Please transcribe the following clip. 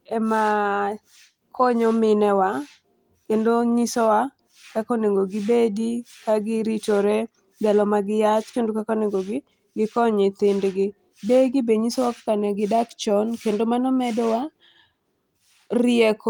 e ma konyo minewa kendo nyiso wa kaka onego gibedi ka giritore ndalo ma giyach kendo kako nego giko nyithindgi. Deye gi bende nyiso wa kaka ne gidak chon kendo mano medowa rieko